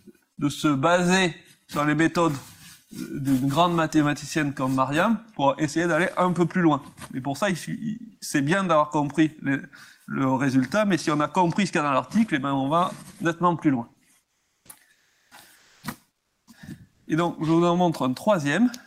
de se baser sur les méthodes d'une grande mathématicienne comme Mariam pour essayer d'aller un peu plus loin. Mais pour ça, c'est bien d'avoir compris le résultat, mais si on a compris ce qu'il y a dans l'article, eh ben, on va nettement plus loin. Et donc, je vous en montre un troisième.